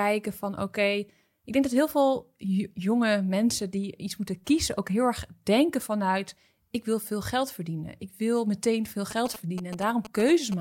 kijken van oké. Ik denk dat heel veel jonge mensen die iets moeten kiezen ook heel erg denken vanuit ik wil veel geld verdienen. Ik wil meteen veel geld verdienen en daarom keuzes